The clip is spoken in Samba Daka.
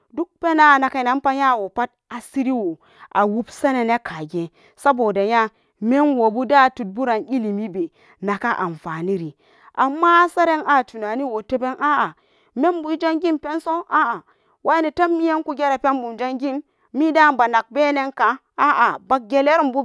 duk penam anagenam pat nyawo pat asiriwo awubsanene kage saboda nya menwobuden atudburan ilimi be naka anfa niri, amma asaren atunaniwo toben a'a membu dangin penso a'a waine tumbiyan ku gera pen bum jangin mida banag benanka a'a bagge lerumbube